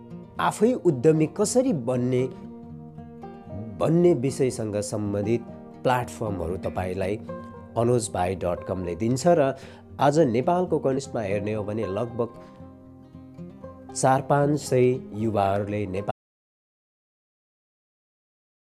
आफै उद्यमी कसरी बन्ने भन्ने विषयसँग सम्बन्धित प्लाटफर्महरू तपाईँलाई अनुज भाइ डट कमले दिन्छ र आज नेपालको कन्टेस्टमा हेर्ने हो भने लगभग चार पाँच सय युवाहरूले पाइराखेको